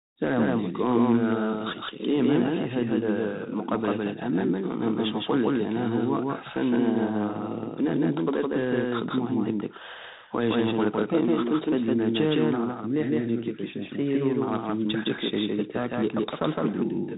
سلام عليكم الاخ الكريم انا في هاد المقبلة تع العمل انا بش نقولك انا هو احسن بنادم تقدر تخدمو عندك وعلاش راني نقولك هكا لانو خدمت في هاد المجال ونغرف مليح المجال كيفاش نسيرو ونعرف نجحلك الشريكة تاعك لاقصى الحدود